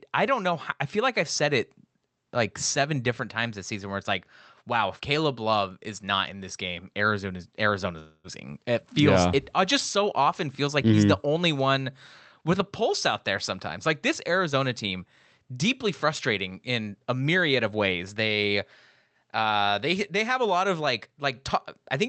I don't know. I feel like I've said it like seven different times this season, where it's like, wow, if Caleb Love is not in this game, Arizona's Arizona's losing. It feels yeah. it. Uh, just so often feels like mm-hmm. he's the only one with a pulse out there. Sometimes, like this Arizona team, deeply frustrating in a myriad of ways. They uh, they they have a lot of like like to- I think